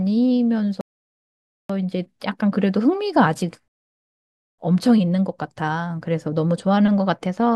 다니면서 이제 약간 그래도 흥미가 아직 엄청 있는 것 같아. 그래서 너무 좋아하는 것 같아서